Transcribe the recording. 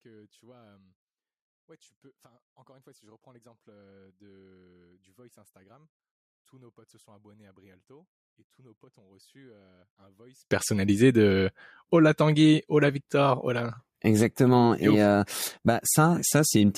que tu vois, ouais, tu peux. Enfin, encore une fois, si je reprends l'exemple euh, de du voice Instagram, tous nos potes se sont abonnés à Brialto et tous nos potes ont reçu euh, un voice personnalisé de hola oh Tanguy, hola oh Victor, hola. Oh Exactement. Et, euh, bah ça, ça c'est une